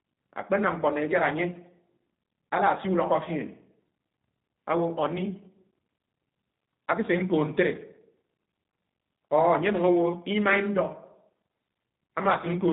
àkpénám mkpọ ne àjád ánye àlásio ùlọk fièn àwó hònéy àkásé akood ñtèlè ùsùk ánye àwo imàndọ àmàsé ikoód